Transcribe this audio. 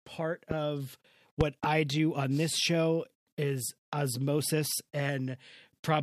part of what I do on this show is osmosis and